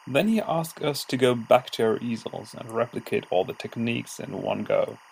Then, he asked us to go back to our easels and replicate all the techniques in one go.